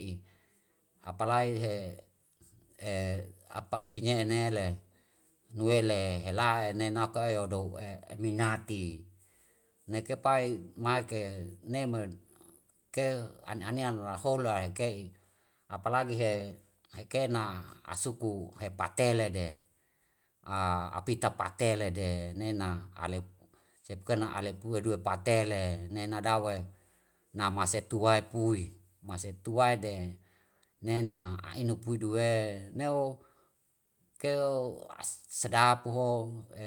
Apalai he apa pinye enele nuele hela nena ka'e yodo hu eminati. Ne ke pai maike neme ke ane anea ra hola eike'i apalagi he heikena asuki hepa tele de apita patele de nena sepuke na ale pue due patele nena dau'e nama se tuwai pui, mase tuwai de nena a'inu pui due neo keo sadapuho